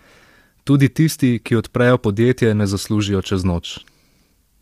Tudi tisti, ki odprejo podjetje, ne zaslužijo čez noč.